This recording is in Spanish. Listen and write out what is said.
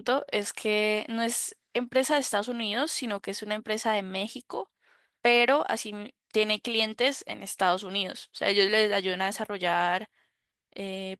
punto es que no es empresa de Estados Unidos, sino que es una empresa de México, pero así m- tiene clientes en Estados Unidos. O sea, ellos les ayudan a desarrollar eh,